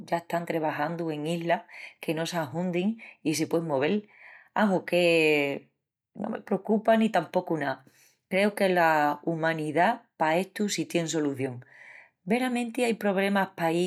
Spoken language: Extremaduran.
ya están trebajandu en islas que no s'ahundin i se puein movel. Amus, es que no me precupa ni tapocu ná. Creu que la umanidá pa estu sí tien solución. Veramenti ai pobremas paí